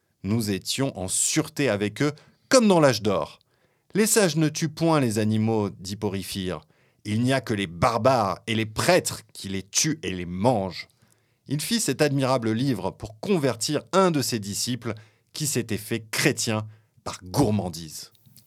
Nous étions en sûreté avec eux, comme dans l'âge d'or. Les sages ne tuent point les animaux, dit Porifire. Il n'y a que les barbares et les prêtres qui les tuent et les mangent. Il fit cet admirable livre pour convertir un de ses disciples qui s'était fait chrétien par gourmandise.